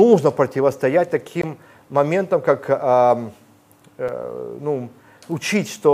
нужно противостоять таким моментам, как э, э, ну, учить, что